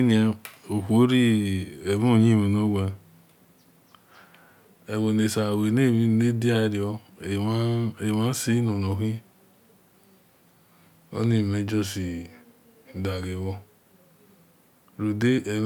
mhelen uki dor mue ebure gbole-bho-a ror muo pia udo muo sisi uki do gha gbole bhoa shian gha dio-ga mio ebho egho na da mie ghe wel mha subor mie bo sabor lu wel bha saba